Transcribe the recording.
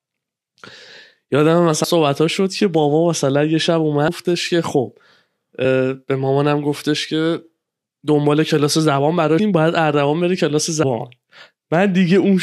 یادم مثلا صحبت ها شد که بابا مثلا یه شب اومد گفتش که خب به مامانم گفتش که دنبال کلاس زبان براش باید اردوان بره کلاس زبان من دیگه اون